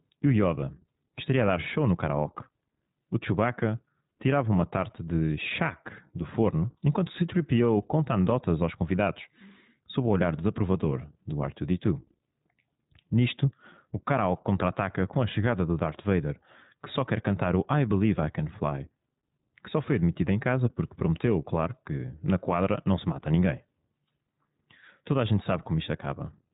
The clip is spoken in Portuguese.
e o Yoda, estaria a dar show no karaoke. O Chewbacca tirava uma tarte de shack do forno, enquanto se tripiou conta anedotas aos convidados, sob o olhar desaprovador do R2-D2. Nisto, o karaoke contra-ataca com a chegada do Darth Vader, que só quer cantar o I Believe I Can Fly, que só foi admitido em casa porque prometeu, claro, que na quadra não se mata ninguém. Toda a gente sabe como isto acaba.